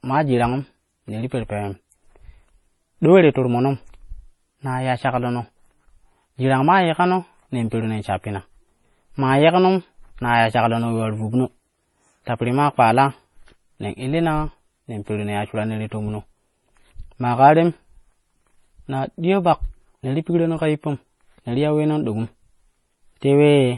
maa jirang um ne ti par pee ulem, do ule ti tur monom naa ya shaklo no jirang maa ye kano ner peru nen shappina maa yeknon na ya shaklono ule ular vubna ta piri maa ƙpaala nen illima nen peru nen ya shuran ye ti toomno maa ƙaa tem na diya ɓak, ne ti pikrano ka yippam ne ta ya ulenanɗokum te ulee